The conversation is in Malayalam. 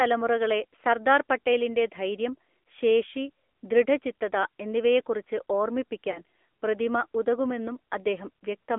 തലമുറകളെ സർദാർ പട്ടേലിന്റെ ധൈര്യം, ശേഷി, ദൃഢചിത്തത എന്നിവയെക്കുറിച്ച് ഓർമ്മിപ്പിക്കാൻ പ്രതിമ ഉതകുമെന്നും അദ്ദേഹം വ്യക്തമാക്കി.